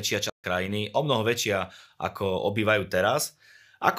väčšia časť krajiny, o mnoho väčšia ako obývajú teraz. Ako